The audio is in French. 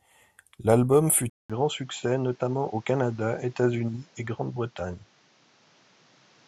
L'album fut un grand succès notamment au Canada, États-Unis et Grande-Bretagne.